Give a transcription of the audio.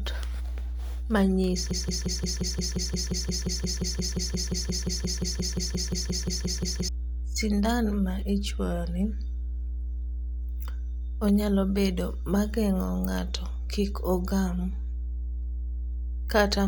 manyiso Sindan ma ichwoyo ni onyalo bedo ma geng'o ng'ato kik ogam kata